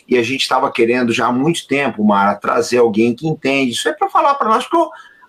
e a gente estava querendo já há muito tempo, Mara, trazer alguém que entende. Isso é para falar para nós, porque eu,